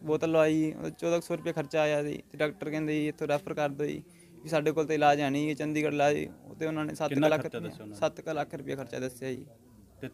ਬੋਤਲ ਲਵਾਈ 1400 ਰੁਪਏ ਖਰਚਾ ਆਇਆ ਜੀ ਤੇ ਡਾਕਟਰ ਕਹਿੰਦੇ ਜੀ ਇੱਥੋਂ ਰੈਫਰ ਕਰ ਦਿਓ ਜੀ ਵੀ ਸਾਡੇ ਕੋਲ ਤੇ ਇਲਾਜ ਹੈ ਨਹੀਂ ਚੰਡੀਗੜ੍ਹ ਲਾ ਜੀ। ਉੱਥੇ ਉਹਨਾਂ ਨੇ 7 ਲੱਖ 7 ਲੱਖ ਰੁਪਏ ਖਰਚਾ ਦੱਸਿਆ ਜੀ ਤੇ